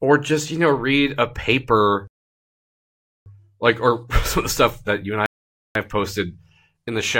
Or just, you know, read a paper like or some of the stuff that you and I have posted in the show